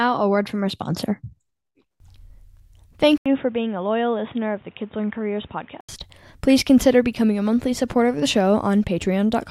Now, a word from our sponsor. Thank you for being a loyal listener of the Kids Learn Careers podcast. Please consider becoming a monthly supporter of the show on patreon.com